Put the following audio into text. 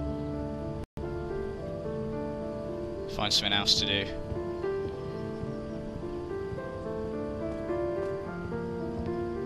Find something else to do.